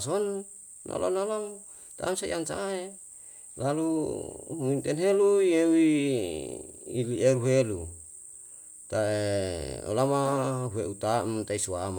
pason nolo nolong, tamsa i an sahae? Lalu munten helu yeu i ihi eu helu, tae olama heu tam tai suwama,